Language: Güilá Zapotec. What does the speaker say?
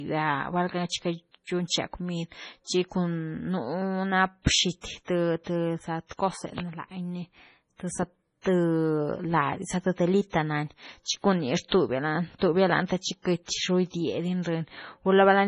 cagibia, valna chi cayunche comid chi cun nú nap xity th-th za cos’e lañ ni th lady za th telita nani chic un ni rtubia lani-rtubia lani te chi queity ru gidie dini rëny, gulá val’na